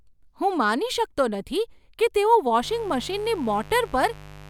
હું માની શકતો નથી કે તેઓ વોશિંગ મશીનની મોટર પર